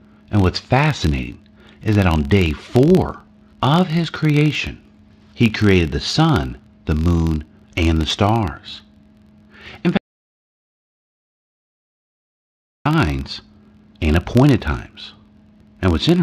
And what's fascinating is that on day four of his creation, he created the sun, the moon, and the stars. In fact, signs and appointed times. And what's